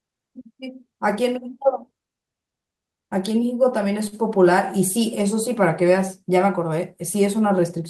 Sí. Aquí en México, aquí en México también es popular y sí, eso sí, para que veas, ya me acordé, sí es una restricción